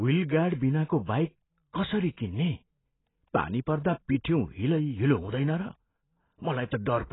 Wheel guard बिनाको bike कसरी किन्ने? पानी पर्दा पिठिउँ हिलैहिलो हुँदैन र? मलाई त डर पो